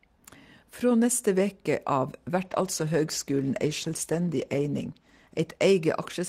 Frå neste veke av vert altså høgskulen ei sjølvstendig eining, eit eige